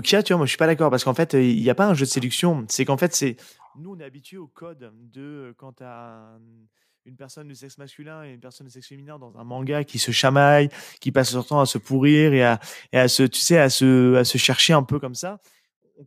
Rukia, tu vois, moi, je suis pas d'accord parce qu'en fait, il n'y a pas un jeu de séduction. C'est qu'en fait, c'est nous, on est habitué au code de euh, quand tu une personne de sexe masculin et une personne de sexe féminin dans un manga qui se chamaille, qui passe son temps à se pourrir et à, se, tu sais, à se, chercher un peu comme ça on